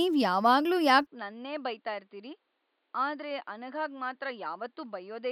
ನೀವ್ ಯಾವಾಗ್ಲೂ ಯಾಕ್ ನನ್ನೇ ಬೈತಾ ಇರ್ತೀರಿ, ಆದ್ರೆ ಅನಘಾಗ್‌ ಮಾತ್ರ ಯಾವತ್ತೂ ಬೈಯ್ಯೋದೇ